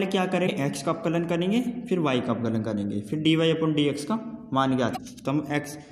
क्या करेंगे एक्स का अपकलन करेंगे फिर वाई का अपकलन करेंगे फिर D Y upon D x का मान याद तो हम एक्स